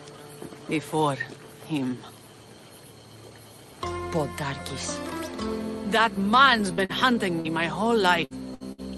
Before him. Podarkes. That man's been hunting me my whole life.